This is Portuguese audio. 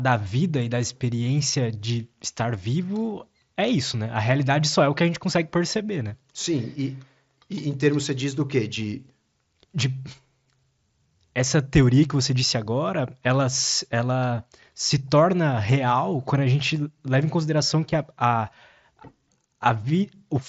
da vida e da experiência de estar vivo, é isso, né? A realidade só é o que a gente consegue perceber, né? Sim, e, e em termos você diz do quê? De de essa teoria que você disse agora, ela, ela se torna real quando a gente leva em consideração que a, a, a vi, o